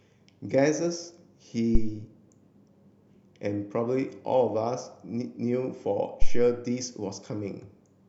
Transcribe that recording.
guesses he and probably all of us knew for sure this was coming